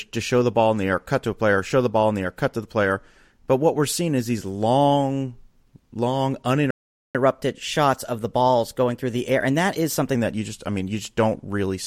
to show the ball in the air, cut to a player, show the ball in the air, cut to the player. But what we're seeing is these long, long uninterrupted shots of the balls going through the air, and that is something that you just I mean you just don't really